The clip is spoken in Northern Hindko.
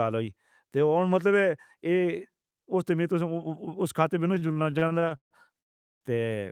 تالاب۔ مطلب اوہ۔ اُسے تو میں اُس خاطر نہیں جانا۔ تے